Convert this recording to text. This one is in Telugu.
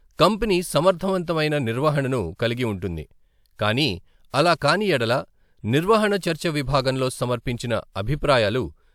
కంపెనీ సమర్థవంతమైన నిర్వహణను కలిగి ఉంటుంది, కానీ అలా కాని యెడల, నిర్వహణ చర్చ విభాగంలో సమర్పించిన అభిప్రాయాలు